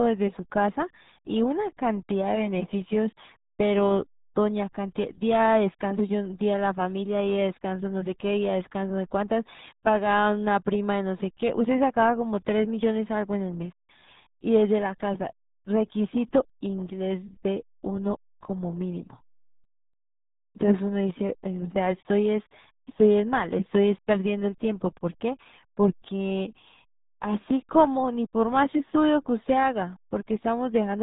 desde su casa y una cantidad de beneficios, pero doña cantidad, día de descanso, yo, día de la familia, día de descanso, no sé qué, día de descanso de cuántas, pagaban una prima de no sé qué, usted sacaba como tres millones algo en el mes y desde la casa, requisito inglés b uno como mínimo. Entonces uno dice, eh, o sea, estoy es, estoy es mal, estoy es perdiendo el tiempo. ¿Por qué? Porque así como ni por más estudio que usted haga, porque estamos dejando